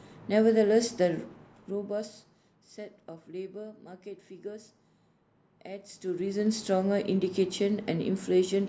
nevertheless the robust set of labour market figures adds to recent stronger and inflation